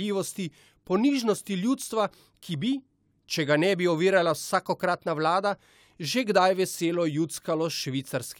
marljivosti, ponižnosti ljudstva, ki bi, če ga ne bi ovirala vsakokratna vlada, že kdaj veselo juckalo s švicarskih